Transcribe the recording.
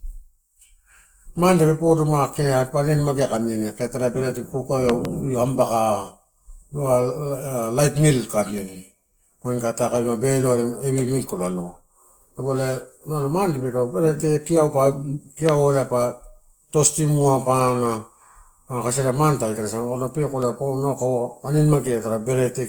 Man tape podo ah kee ma aniani magea kai aniani, tara brerete, kokoleu io ambaka ah light meal kai aniani wain taka beloai heavy meal kailo aloa, dapaua ela mane au kee kiau aniani, kiau pa ela tostimua pa ana, an kaisi ela mane ta aikalasala aguna peko na paua nalo kaua aniani magea tara berete